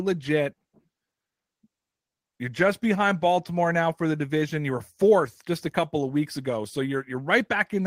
legit. You're just behind Baltimore now for the division. You were fourth just a couple of weeks ago. So you're you're right back in